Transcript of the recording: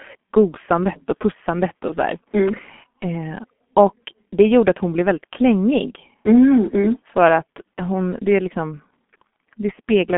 gosandet och pussandet och så här. Mm. Eh, och det gjorde att hon blev väldigt klängig. Mm, mm. För att hon, det liksom, det speglades